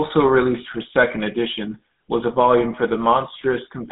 Also released for second edition was a volume for the "Monstrous